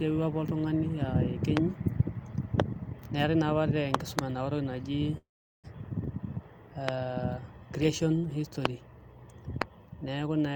iterua apa oltung'ani aa iyekenyi neetai naa tenkisuma enapatoki naji aa creation history neeku naa